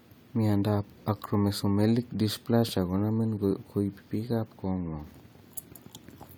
Miondap Acromesomelic dysplasia konomin koyp pik ap kongwong.